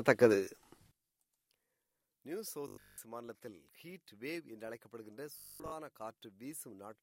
குறிப்பிடத்தக்கது New South Wales மாநிலத்தில் heat wave என்று அழைக்கப்படுகின்ற சூடான காற்று வீசும் நாட்கள்